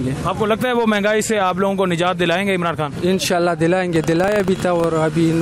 گے آپ کو لگتا ہے وہ مہنگائی سے آپ لوگوں کو نجات دلائیں گے عمران خان انشاءاللہ دلائیں گے دلایا بھی تھا اور ابھی انہوں